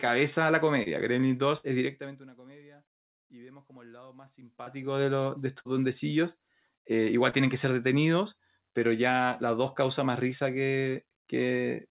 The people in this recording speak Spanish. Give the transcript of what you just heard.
cabeza a la comedia, Gremlin 2 es directamente una comedia y vemos como el lado más simpático de, de estos dondecillos eh, igual tienen que ser detenidos, pero ya las dos causa más risa que, que,